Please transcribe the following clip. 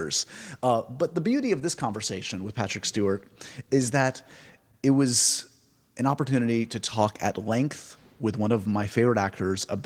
years. Uh, but the beauty of this conversation with Patrick Stewart is that it was an opportunity to talk at length with one of my favorite actors